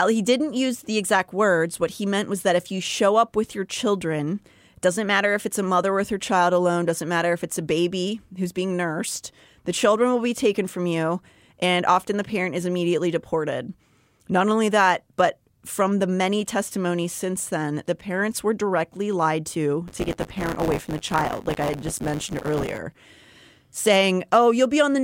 he didn't use the exact words, what he meant was that if you show up with your children, doesn't matter if it's a mother with her child alone, doesn't matter if it's a baby who's being nursed, the children will be taken from you and often the parent is immediately deported. Not only that, but from the many testimonies since then, the parents were directly lied to to get the parent away from the child, like I had just mentioned earlier, saying, Oh, you'll be on the